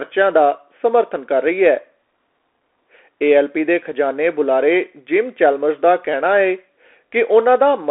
ਖਰਚਿਆਂ ਦਾ ਸਮਰਥਨ ਕਰ ਰਹੀ ਹੈ ਏਐਲਪੀ ਦੇ ਖਜ਼ਾਨੇ ਬੁਲਾਰੇ ਜਿਮ ਚੈਲਮਰਸ ਦਾ ਕਹਿਣਾ ਹੈ ਕਿ ਉਹਨਾਂ ਦਾ